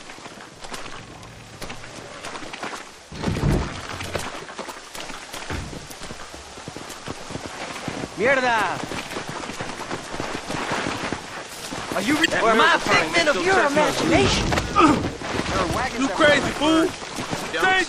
Mierda! Are you That or am I a figment of your imagination? you crazy fool! Say